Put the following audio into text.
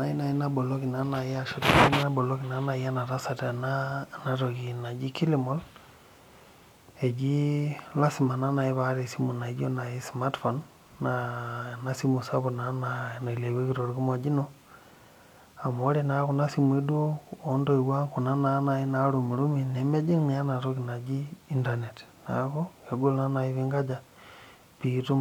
teniyieu naaji naboloki enatasat ena toki naji kilomol eji lasima naa naaji paata esimu naji smartphone nailepieki torkimojino amu ore naa kuna simui oontoiuo ang naarumirumi nemejing ena toki naji internet neeku kegol naa naaji peinkaja piitum